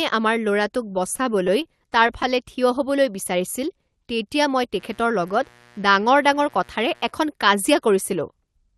আমাৰ ল'ৰাটোক বচাবলৈ তাৰফালে থিয় হ'বলৈ বিচাৰিছিল তেতিয়া মই তেখেতৰ লগত ডাঙৰ ডাঙৰ কথাৰে এখন কাজিয়া কৰিছিলোঁ।